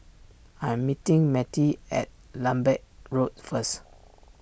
I am meeting Mettie at Lambeth Walk first